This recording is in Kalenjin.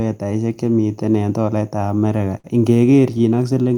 fedaisiek chemiten eng' tolaitap amerika ingekerchinen